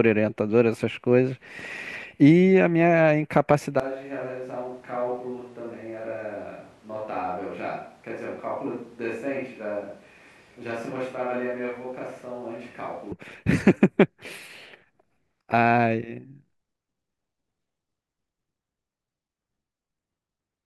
orientador, essas coisas, e a minha incapacidade de realizar um cálculo também era notável já. Quer dizer, um cálculo decente já, já se mostrava ali a minha vocação anti-cálculo. Ai,